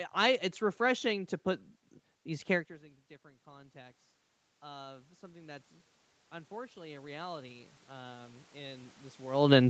I it's refreshing to put these characters in different contexts of something that's unfortunately a reality um, in this world and